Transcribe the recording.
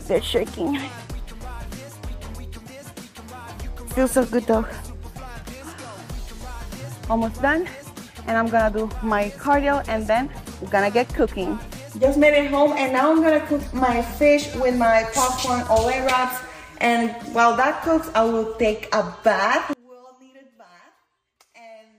they're shaking. Feels so good though. Almost done. And I'm gonna do my cardio and then we're gonna get cooking. Just made it home and now I'm gonna cook my fish with my popcorn Olay wraps. And while that cooks, I will take a bath, well needed bath, and